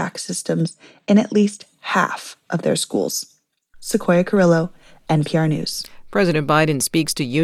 systems in at least half of their schools. Sequoia Carrillo, NPR News. President Biden speaks to